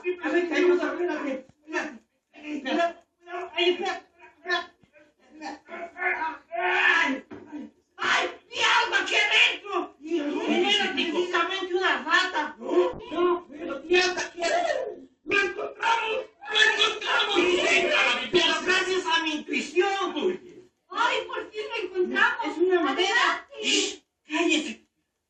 A ver, Que una rata. No, no, pero piensa que ¡Lo encontramos! ¡Lo encontramos! Sí, Pero gracias a mi intuición. ¡Ay, por fin lo encontramos! Es una madera? ¡Cállese!